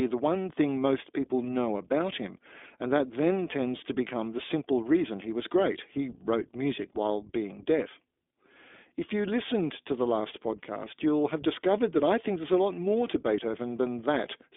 the one thing most people know about him, and that then tends to become the simple reason he was great. He wrote music while being deaf. If you listened to the last podcast, you'll have discovered that I think there's a lot more to Beethoven than that